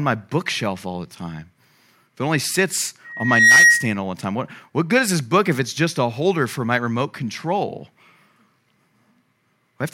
my bookshelf all the time? If it only sits on my nightstand all the time? What, what good is this book if it's just a holder for my remote control? We have